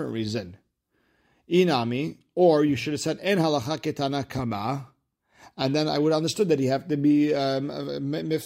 reason. Inami, or you should have said en halacha ketana kama, and then I would have understood that he have to be um, and